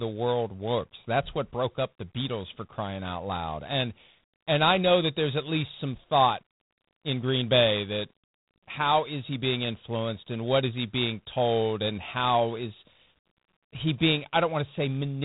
the world works. That's what broke up the Beatles for crying out loud. And and I know that there's at least some thought in Green Bay that how is he being influenced and what is he being told and how is he being I don't want to say